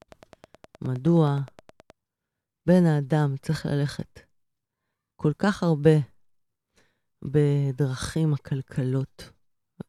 מדוע בן האדם צריך ללכת כל כך הרבה בדרכים עקלקלות